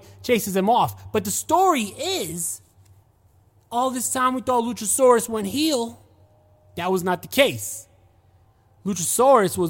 chases him off. But the story is all this time we thought Luchasaurus went heel. That was not the case. Luchasaurus was